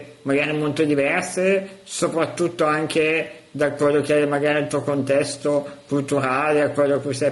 magari molto diverse, soprattutto anche da quello che è magari il tuo contesto culturale, a quello a cui sei